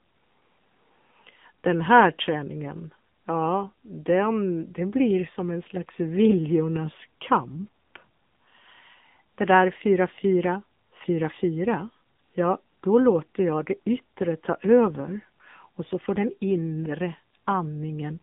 Den här träningen, ja, den, det blir som en slags viljornas kamp. Det där 4-4, 4-4, ja, då låter jag det yttre ta över och så får den inre andningen